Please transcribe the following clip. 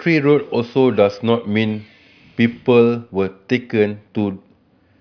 Road also does not mean people were taken to